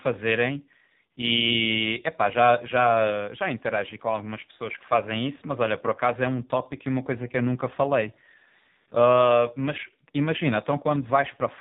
fazerem e. Epá, já, já, já interagi com algumas pessoas que fazem isso, mas olha, por acaso é um tópico e uma coisa que eu nunca falei. Ah, mas imagina, então quando vais para